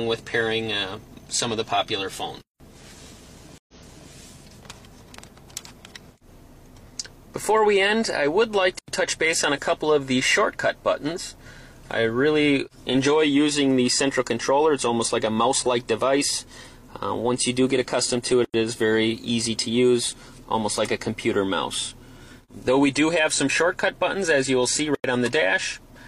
with pairing uh, some of the popular phones. Before we end, I would like to touch base on a couple of the shortcut buttons. I really enjoy using the central controller. It's almost like a mouse-like device. Uh, once you do get accustomed to it, is very easy to use, almost like a computer mouse. Though we do have some shortcut buttons, as you will see right on the dash.